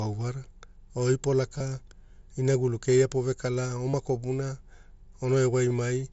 wara oi polaka inagulu keira pove kala oma kopuna ono vawaimai